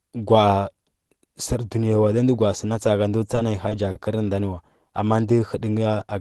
gwa sɚ na tsa’a ga ndo tsa nanyi haggi kɚr nɚ ndo ni wa amma ndɚ hɚdɚ ga